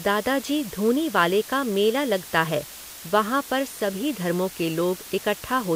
दादाजी धूनीवाले का मेला लगता है, वहाँ पर सभी धर्मों के लोग इकठ्ठा